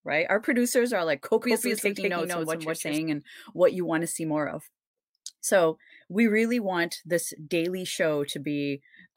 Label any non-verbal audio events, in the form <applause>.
right? Our producers are like copiously <laughs> taking notes on what you're saying and what you want to see more of. So, we really want this daily show to be